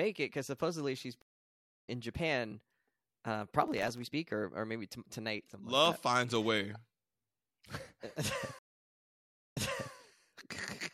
make it because supposedly she's in Japan, uh, probably as we speak, or or maybe t- tonight. Love like finds a way.